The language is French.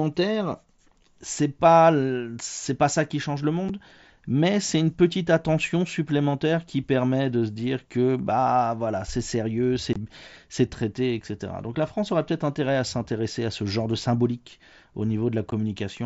vestimentaire, c'est pas, pas ça qui change le monde, mais c'est une petite attention supplémentaire qui permet de se dire que bah voilà, c'est sérieux, c'est traité, etc. Donc la France aurait peut-être intérêt à s'intéresser à ce genre de symbolique au niveau de la communication,